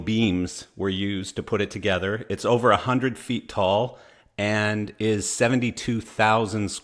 beams were used to put it together. It's over 100 feet tall and is 72,000